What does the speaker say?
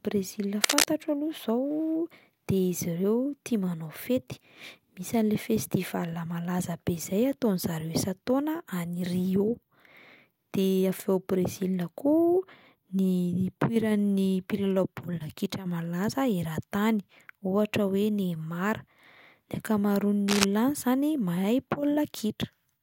Brezila fantatro aloha izao de izy ireo tia manao fety, misy an'le festival malaza be izay ataon'zareo isan-taona any Rio, de avy ao Brezila ko ny ipoiran'ny mpilalao baolina kitra malaza eran-tany ohatra hoe Neymar, ny ankamaroan'ny olona any izany mahay baolina kitra.